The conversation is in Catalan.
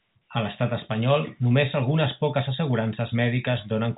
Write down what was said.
A l'Estat espanyol, només algunes poques assegurances mèdiques donen